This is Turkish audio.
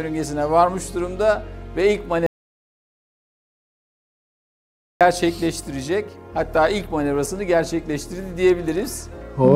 yörüngesine varmış durumda ve ilk gerçekleştirecek. Hatta ilk manevrasını gerçekleştirdi diyebiliriz.